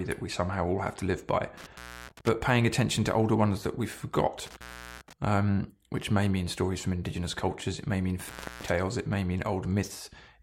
that we somehow all have to live by, but paying attention to older ones that we've forgot, um, which may mean stories from indigenous cultures, it may mean tales, it may mean old myths,